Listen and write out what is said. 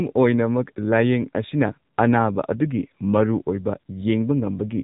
ꯑꯣꯏꯅꯃꯛ ꯂꯥꯌꯦꯡ ꯑꯁꯤꯅ ꯑꯅꯥꯕ ꯑꯗꯨꯒꯤ ꯃꯔꯨꯑꯣꯢꯕ ꯌꯦꯡꯕꯉꯝꯕꯒꯤ